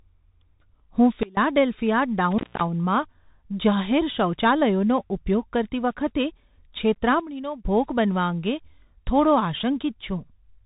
હું ફિલાડેલ્ફિયા ડાઉનટાઉનમાં જાહેર શૌચાલયોનો ઉપયોગ કરતી વખતે છેતરામણીનો ભોગ બનવા અંગે થોડો આશંકિત છું.